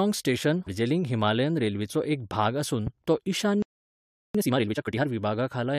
station Darjeeling Himalayan रेल्वेचो एक भाग आसून तो ईशान्य सीमा रेल्वेच्या कटिहार विभागाखाला